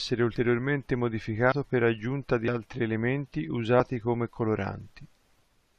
essere ulteriormente modificato per aggiunta di altri elementi usati come coloranti.